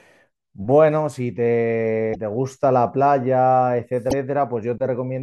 Bueno, si te, te gusta la playa, etcétera, etcétera, pues yo te recomiendo,